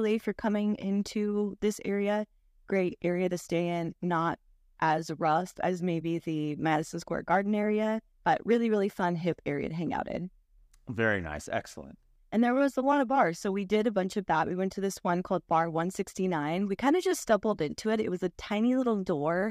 if you're coming into this area. Great area to stay in, not as rough as maybe the Madison Square Garden area, but really, really fun, hip area to hang out in. Very nice. Excellent. And there was a lot of bars. So we did a bunch of that. We went to this one called Bar 169. We kind of just stumbled into it. It was a tiny little door